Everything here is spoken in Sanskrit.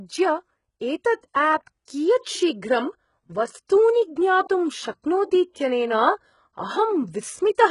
एतत् आप् कियत् शीघ्रं वस्तूनि ज्ञातुं शक्नोतीत्यनेन अहं विस्मितः।